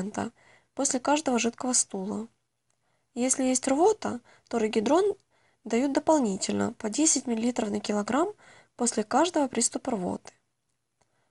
после каждого жидкого стула. Если есть рвота, то регидрон дают дополнительно по 10 мл на килограмм после каждого приступа рвоты.